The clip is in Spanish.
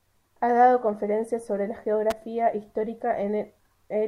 Ha dado conferencias sobre la geografía histórica en el